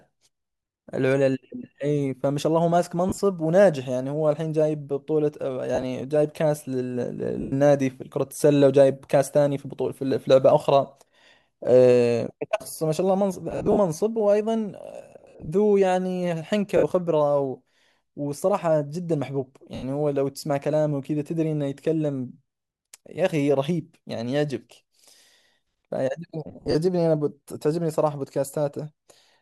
العلا اي فما شاء الله هو ماسك منصب وناجح يعني هو الحين جايب بطولة يعني جايب كاس لل... للنادي في كرة السلة وجايب كاس ثاني في بطولة في في لعبة أخرى آه، شخص ما شاء الله منصب ذو منصب وأيضا آه، ذو يعني حنكة وخبرة و... والصراحة جدا محبوب يعني هو لو تسمع كلامه وكذا تدري انه يتكلم يا اخي رهيب يعني يعجبك فيعجبني يعجبني انا بوت... تعجبني صراحة بودكاستاته